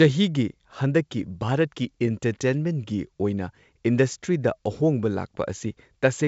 ꯆꯍꯤꯒꯤ ꯍꯟꯗꯛꯀꯤ ꯚꯥꯔꯠꯀꯤ ꯏꯟꯇꯔꯇꯦꯟꯃꯦꯟꯒꯤ ꯑꯣꯏꯅ ꯏꯟꯗꯁꯇ꯭ꯔꯤꯗ ꯑꯍꯣꯡꯕ ꯂꯥꯛꯄ ꯑꯁꯤ ꯇꯁꯦꯡꯅ